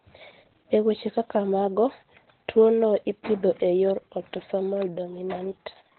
E weche kaka mago, tuwono ipidho e yor otosomal dominant.